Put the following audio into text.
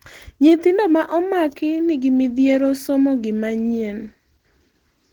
nyithindo ma omaki nigi midhiero somo gima nyien